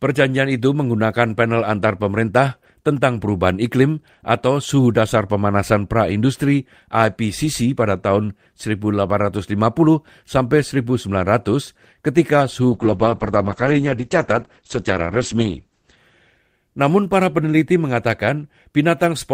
Perjanjian itu menggunakan panel antar pemerintah tentang perubahan iklim atau suhu dasar pemanasan pra-industri IPCC pada tahun 1850 sampai 1900 ketika suhu global pertama kalinya dicatat secara resmi. Namun para peneliti mengatakan binatang spons